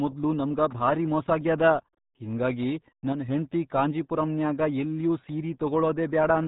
ಮೊದ್ಲು ನಮ್ಗ ಭಾರೀ ಮೋಸಾಗ್ಯಾದ, ಹಿಂಗಾಗಿ ನನ್ ಹೆಂಡ್ತಿ ಕಾಂಜಿಪುರಂನ್ಯಾಗ ಎಲ್ಲ್ಯೂ ಸೀರಿ ತೊಗೊಳದೇ ಬ್ಯಾಡ